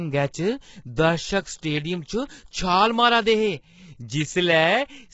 रंगै च दर्शक स्टेडियम च छाल मारा दे हे जिसलै